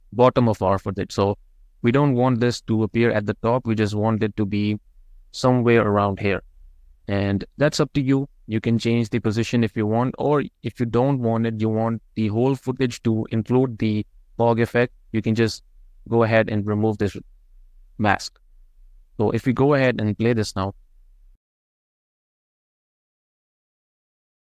bottom of our footage. So we don't want this to appear at the top. We just want it to be somewhere around here. And that's up to you. You can change the position if you want, or if you don't want it, you want the whole footage to include the fog effect, you can just go ahead and remove this mask. So if we go ahead and play this now,